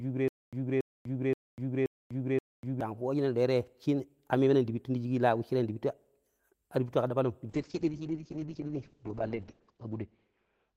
dang foojina ndang ruwero yei aami peneng ndi pittum ti shik laa wosshirei ar pittu ka ɗabalum ndi pittu shidir - shirdir - shidir ndi yu ballai ka kudoi.